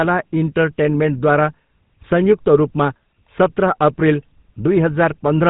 इन्टरटेनमेन्टद्वारा संयुक्त रूपमा सत्र अप्रिल दुई हजार पन्ध्रमा